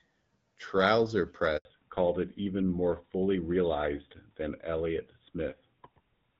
"Trouser Press" called it "even more fully realized" than "Elliott Smith".